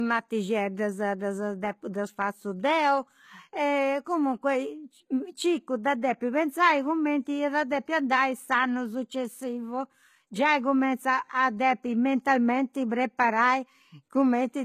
matixeddas ddas depu ddas fazu deu. Comunque circu de depi pentzai cumenti iat depi andai s'annu successivu, giai cumentzu a depi mentalmenti preparai cumenti